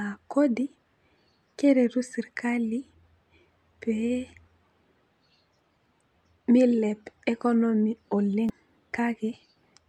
kodi keretu sirkali pee milep economy oleng' kake